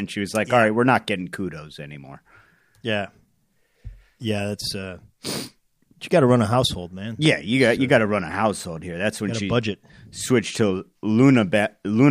and she was like, "All right, we're not getting kudos anymore." Yeah, yeah. That's. uh you got to run a household, man. Yeah, you got so, you got to run a household here. That's when she budget switched to Luna ba- Luna